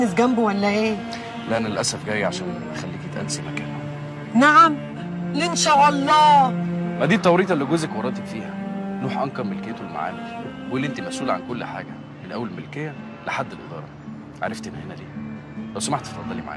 انس جنبه ولا ايه؟ لا انا للاسف جاي عشان اخليكي تانسي مكانه نعم؟ ان شاء الله ما دي التوريطه اللي جوزك وراتك فيها نوح انكر ملكيته المعامل واللي انت مسؤوله عن كل حاجه من اول ملكيه لحد الاداره عرفت أنا هنا ليه لو سمحت اتفضلي معايا